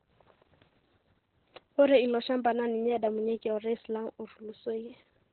Ore ilo shamba naa ninye edamunyeki orais lang otulosoyie.